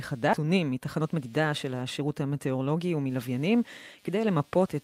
חדש נתונים מתחנות מדידה של השירות המטאורולוגי ומלוויינים, כדי למפות את